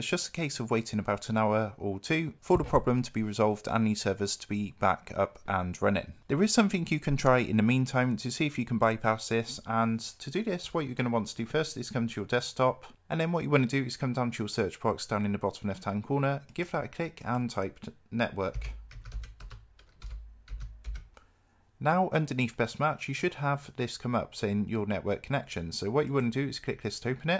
it's just a case of waiting about an hour or two for the problem to be resolved and the servers to be back up and running. There is something you can try in the meantime to see if you can bypass this and to do this what you're going to want to do first is come to your desktop and then what you want to do is come down to your search box down in the bottom left hand corner, give that a click and type network. Now underneath best match, you should have this come up saying your network connection. So what you want to do is click this to open it